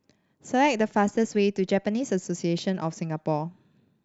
select the fastest way to Japanese Association of Singapore